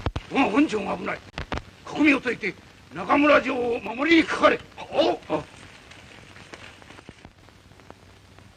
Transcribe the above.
我が本城が危ない囲みを解いて中村城を守りにかかれ